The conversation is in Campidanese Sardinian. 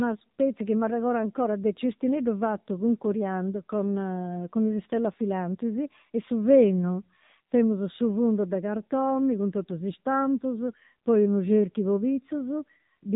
spezie chi m'arregodu 'ncora de cestineddu fatu cun coriandu con is stellas filantis e su fenu. Femus su fundu de cartoni cun totus is istampus, poi unu cerchiu po pitzus, ddi